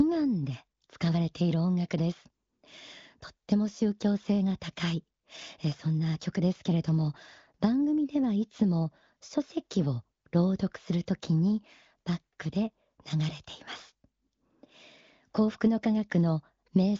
願で使われている音楽ですとっても宗教性が高い、えそんな曲ですけれども番組ではいつも書籍を朗読するときにバックで流れています幸福の科学の瞑